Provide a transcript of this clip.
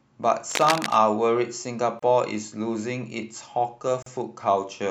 but some are worried Singapore is losing its hawker food culture